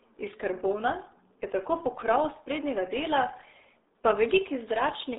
Iz karbona je tako pokrov sprednjega dela, pa veliki zračni